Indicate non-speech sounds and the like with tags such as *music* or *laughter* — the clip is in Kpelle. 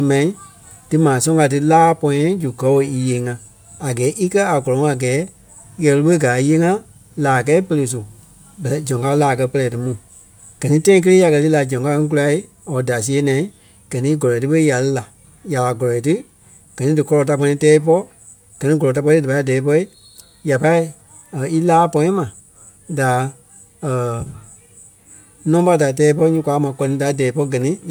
ma dí maa soŋ kao ti láa pɔ̃yɛ zu gɔɔ íyee-ŋa. A gɛɛ í káa a gɔ́lɔŋɔɔ a gɛɛ ɣɛlu ɓé gaa íyee-ŋa la kɛɛ pere su ɓɛlɛ soŋ kao laa kɛ̀ pɛrɛ ti mu. Gɛ ni tãi kélee ya kɛ̀ lii lai zɛŋ kao ŋí kulai or da siɣe naa gɛ ni gɔlɔi ti ɓé ya lí la. Nya ɓa gɔlɔi ti gɛ ni dí kɔlɔ da kpɛ́ni tɛɛ ípɔ, gɛ ni gɔlɔi ta kpɛ́ni da pâi tɛɛ ípɔ ya pâi or í láa pɔ̃yɛ ma da *hesitation* number da tɛɛ ípɔ nyii kwa kɛ́ ma kɔni da dɛɛ ípɔ gɛ ni